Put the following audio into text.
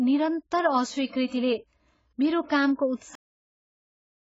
निरन्तर अस्वीकृतिले मेरो कामको उत्साहलाई